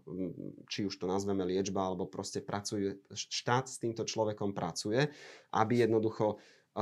Či už to nazveme liečba, alebo proste pracuje, štát s týmto človekom pracuje, aby jednoducho